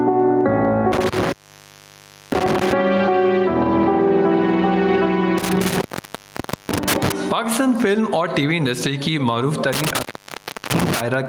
Pakistan film اور T V industry کی معروف ترین طائرہ